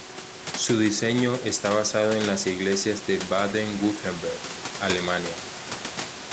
Su diseño está basado en las iglesias de Baden-Wurtemberg, Alemania.